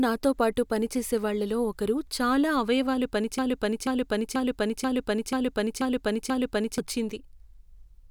నాతో పాటు పనిచేసేవాళ్ళలో ఒకరు చాలా అవయవాలు పనిచేయక, వచ్చింది.